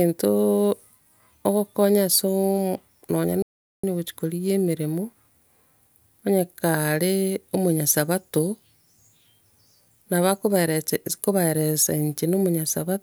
Egentoo ogokonya asoo nonya no ogochia korigia emeremo, nonya kaare omonyasabato, nabo akobaeresches- kobaeresa inche no omonyasabato,